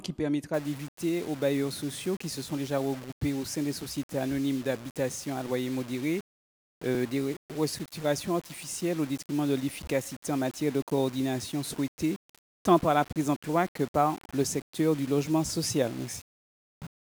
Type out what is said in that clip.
qui permettra d'éviter aux bailleurs sociaux qui se sont déjà regroupés au sein des sociétés anonymes d'habitation à loyer modéré euh, des restructurations artificielles au détriment de l'efficacité en matière de coordination souhaitée tant par la présente loi que par le secteur du logement social. Merci.